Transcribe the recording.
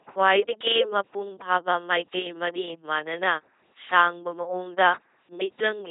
ꯈ꯭ꯋꯥꯏꯗꯒꯤ ꯃꯄꯨꯡ ꯐꯥꯕ ꯃꯥꯏꯀꯩ ꯃꯔꯤ ꯃꯥꯟꯅꯅ ꯁꯥꯡꯕ ꯃꯑꯣꯡꯗ ꯃꯤꯇ꯭ꯔꯪꯒꯤ